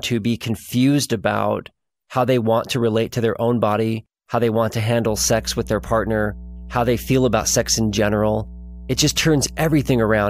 to be confused about how they want to relate to their own body, how they want to handle sex with their partner, how they feel about sex in general it just turns everything around